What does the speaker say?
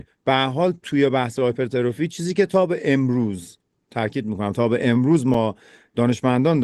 به حال توی بحث هایپرتروفی چیزی که تا به امروز تاکید میکنم تا به امروز ما دانشمندان